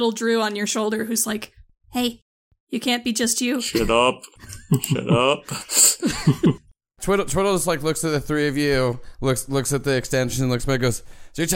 little Drew on your shoulder who's like, "Hey, you can't be just you." Shut up. Shut up. Twiddle, Twiddle just like looks at the three of you, looks looks at the extension, looks back, goes, "So you're